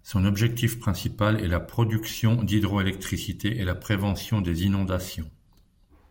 Son objectif principal est la production d'hydro-électricité et la prévention des inondations.